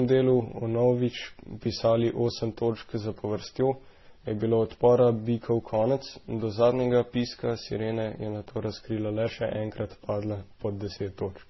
delu vnovič vpisali osem točk zapovrstjo, je bilo odpora Bikov konec, do zadnjega piska sirene je nato razlika le še enkrat padla pod deset točk.